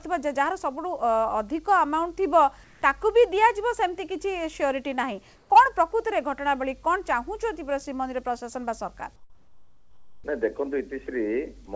করতে যার সবুঠু অধিক আমাউন্ট থিব তাকে বি দিয়া যাব সেমতি কিছু সিওরিটি না কোণ প্রকৃতরে ঘটনাবলী কোণ চাহুছেন শ্রীমন্দির প্রশাসন বা সরকার ନା ଦେଖନ୍ତୁ ଇତିଶ୍ରୀ